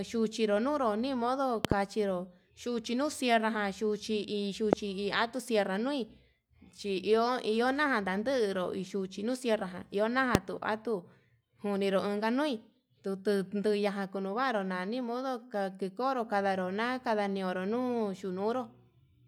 unduchiru nunru nimodo kachinro, yuchi nuu cierrajan nduchi iin nduchi iin atuu, tuu cierra nui chi iho ihonajan tanduru uu yuchi nuu cierra jan iho najan tu atuu unkanra xhienu nui, dukuu kuñajan kunuvaru na'a nimodo ketikoro kadaniruna kandaniro nuu yunuru.